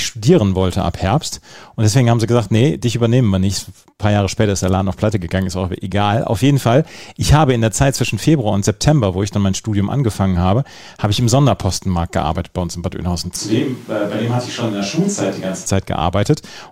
studieren wollte ab Herbst und deswegen haben sie gesagt, nee, dich übernehmen wir nicht. Ein paar Jahre später ist der Laden auf Platte gegangen, ist auch egal. Auf jeden Fall, ich habe in der Zeit zwischen Februar und September, wo ich dann mein Studium angefangen habe, habe ich im Sonderpostenmarkt gearbeitet bei uns in Bad Oeynhausen. Zudem, äh, bei dem hatte ich schon in der Schulzeit die ganze Zeit gearbeitet